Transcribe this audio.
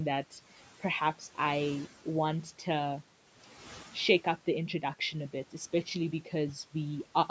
that perhaps I want to shake up the introduction a bit, especially because we are